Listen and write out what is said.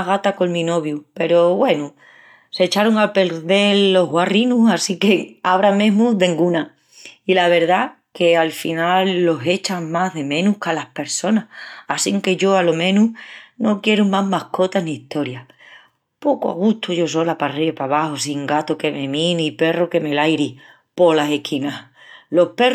gata col mi noviu peru güenu, s'echarun a perdel los guarrinus assinque ara mesmu denguna. I la verdá que afinal los echas más de menus qu'alas pressonas assinque yo alo menus no quieru más mascotas ni estorias. Pocu a gustu yo sola parriba i pabaxu sin gatu que me míi ni perru que me lairi polas esquinas. Los perrus